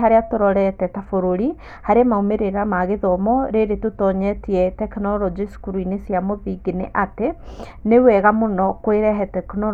harĩa tũrorete ta bũrũri, harĩ maũmĩrĩra ma gĩthomo rĩrĩ tũtonyetie tekinoronjĩ cukuruinĩ cia mũthingi nĩ atĩ nĩ wega mũno kũrehe mũno tekinorojĩ